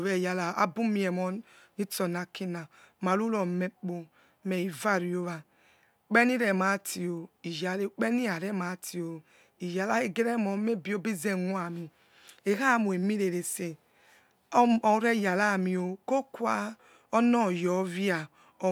weyers bumiemoni sinaking mararo nekpo merwoare owa ukperenirematio iysine uppe reniravemetig yarne, aregeremion maybe rebizamotami ekhanoiemire resexomore yavamio kokusanoya owia,